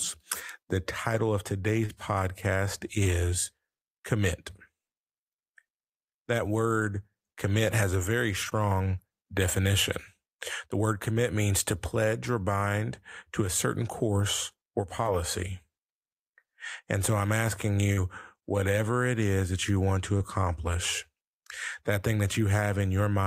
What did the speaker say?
The title of today's podcast is Commit. That word commit has a very strong definition. The word commit means to pledge or bind to a certain course or policy. And so I'm asking you, whatever it is that you want to accomplish, that thing that you have in your